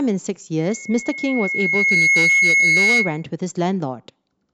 in six years Mister King was able to negotiate a lower rent with his landlord